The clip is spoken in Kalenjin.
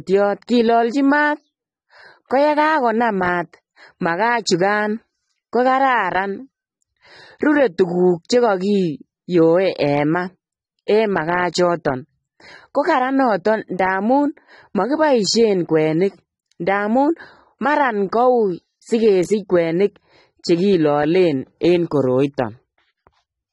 ngetetiot kilalchi mat koyekagonam mat magaa ichugan kogararan. Rurei tuguk che kagiyoe en ma en magaachoton ko kararan nitok ndamun mogiboisien kwenik ndamun mara koui sigesich kwenik chegilale en koroiton.